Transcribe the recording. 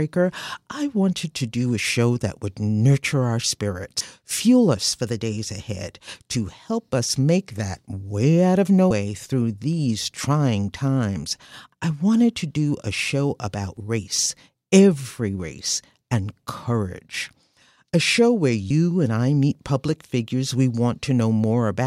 breaker, I wanted to do a show that would nurture our spirits, fuel us for the days ahead, to help us make that way out of no way through these trying times. I wanted to do a show about race, every race, and courage a show where you and I meet public figures we want to know more